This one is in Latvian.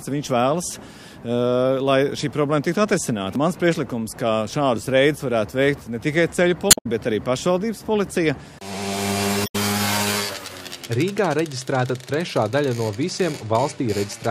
viņš vēlas, uh, lai šī problēma tiktu atrisināta. Mans priekšlikums, ka šādus reidus varētu veikt ne tikai ceļu policija, bet arī pašvaldības policija. Rīgā reģistrēta trešā daļa no visiem valstī reģistrētajiem